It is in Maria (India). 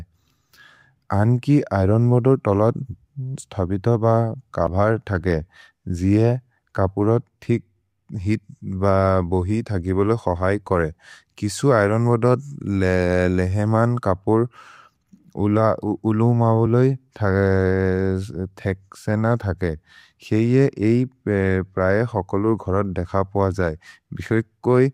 अन्कि ऐरोन् बोदर् तलद् स्थबित ब कभर् थगे, जिए कपुरद् थिक् हित् ब बोहि थगि बोले क्सहै कोरे। किसु ऐरोन् बोदर् लेहेमन् कपुर् उलु मबोले थेग्से न थगे, क्सेइए एइ प्रए हकलुर् घोरद् देख प जै। भिहर्कोइ